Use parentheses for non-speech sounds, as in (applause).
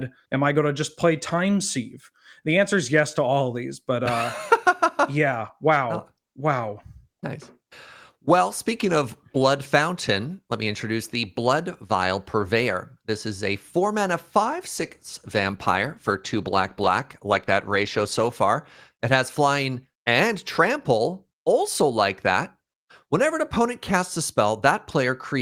am i going to just play time sieve the answer is yes to all of these but uh (laughs) yeah wow oh. wow nice well, speaking of Blood Fountain, let me introduce the Bloodvial Purveyor. This is a four mana, five, six vampire for two black, black, like that ratio so far. It has flying and trample, also like that. Whenever an opponent casts a spell, that player